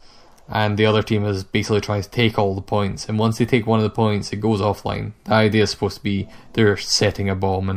and the other team is basically trying to take all the points. And once they take one of the points, it goes offline. The idea is supposed to be they're setting a bomb and